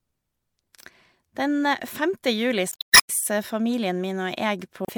Den femte juli reiser familien min og jeg på